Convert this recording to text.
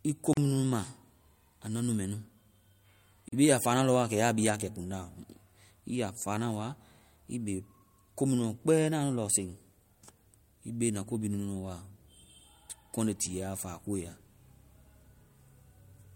ii ko mu nu ma, a nuanu mɛ nu. Ii be a fa na lɔ wa kɛ ya bi ya kɛ kuŋda ɔ. Ii ya fa na wa ii be ko mu nu kpɛ na lɔseŋ. Ii be na ko bi nunu ɔ wa, kɔŋde tiɛ a fa koe ya.